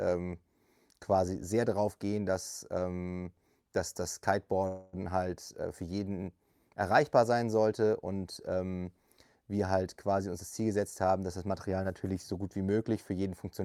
ähm, quasi sehr darauf gehen, dass, ähm, dass das Kiteboarden halt äh, für jeden erreichbar sein sollte und ähm, wir halt quasi uns das Ziel gesetzt haben, dass das Material natürlich so gut wie möglich für jeden